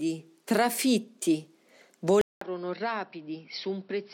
trafitti, volarono rapidi su un